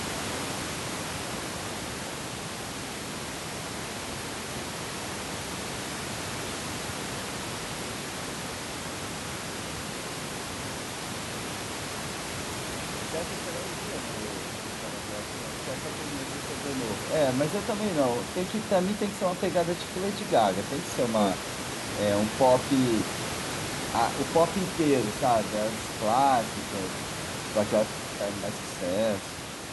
você acha que você não iria no, se ela viesse com, com essa turnê do CD novo? É, mas eu também não. Tem que, para mim tem que ser uma pegada tipo Lady Gaga, tem que ser uma é, um pop, a- o pop inteiro, sabe? As clássicas, tipo aquelas que fizeram mais sucesso.